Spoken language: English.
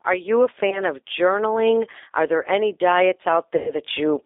are you a fan of journaling? Are there any diets out that you